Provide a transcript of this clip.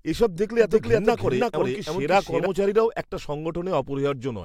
এসব দেখলে এতো ঘেন্না করে, এমনকি সেরা কর্মচারীরাও একটা সংগঠনে অপরিহার্য